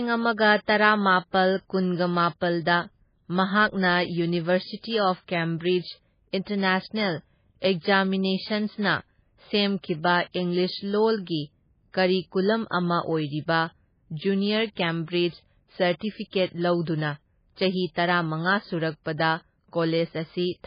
ꯑꯃꯒ ꯇꯔꯥꯃꯥꯄꯜ ꯀꯨꯟꯒꯃꯥꯄꯜꯗ ꯃꯍꯥꯛꯅ ꯌꯨꯅꯤꯚꯔꯁꯤꯇꯤ ꯑꯣꯐ ꯀꯦꯝꯕ꯭ꯔꯤꯖ ꯏꯟꯇꯔꯅꯦꯁꯅꯦꯜ ꯑꯦꯛꯖꯥꯃꯤꯅꯦꯁꯟꯁꯅ ꯁꯦꯝꯈꯤꯕ ꯏꯪꯂꯤꯁ ꯂꯣꯜꯒꯤ ꯀꯔꯤꯀꯨꯂꯝ ꯑꯃ ꯑꯣꯏꯔꯤꯕ ꯖꯨꯅꯤꯌꯔ ꯀꯦꯝꯕ꯭ꯔꯤꯖ ꯁꯔꯇꯤꯐꯤꯀꯦꯠ ꯂꯧꯗꯨꯅ ꯆꯍꯤ ꯇꯔꯥꯃꯉꯥ ꯁꯨꯔꯛꯄꯗ ꯀꯣꯂꯦꯖ ꯑꯁꯤ